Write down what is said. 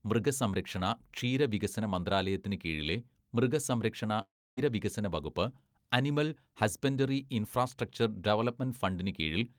മൃഗസംരക്ഷണ, ക്ഷീരവികസന മന്ത്രാലയത്തിന് കീഴിലെ മൃഗസംരക്ഷണ, ക്ഷീരവികസന വകുപ്പ്, അനിമൽ ഹസ്ബന്‍ഡറി ഇൻഫ്രാസ്ട്രക്ചർ ഡെവലപ്മെന്റ് ഫണ്ടിന് കീഴിൽ